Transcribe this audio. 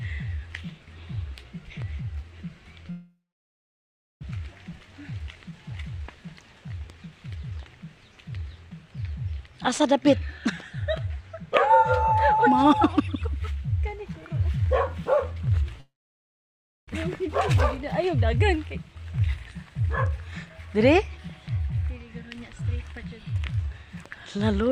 Asa dapit. Ma. Ayo dagan kay. Dire? Dire straight pa jud. La Lord.